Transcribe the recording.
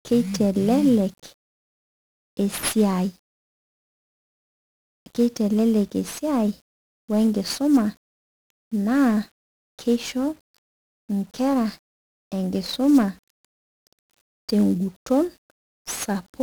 kitelelek esiai kitelelek wee nkisuma naa kisho inkera enkisuma te guton sapuk